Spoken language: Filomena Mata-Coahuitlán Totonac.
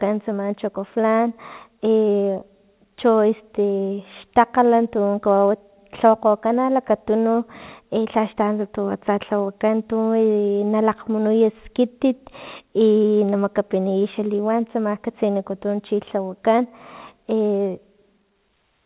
tsama choco flan cho este xtakgaltu kawau lhawakan lakatununki lhax tanunts tu atsa lhawakan tu i nalakgamunuy skitit y namakapiniy xa liwan tsama katsinikutun chi lhawakan.